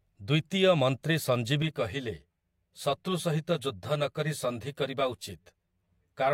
ଦ୍ୱିତୀୟ ମନ୍ତ୍ରୀ ସଂଜୀବୀ କହିଲେ, ଶତୃ ସହିତ ଯୁଦ୍ଧ ନକରି ସନ୍ଧି କରିବା ଉଚିତ୍, କାରଣ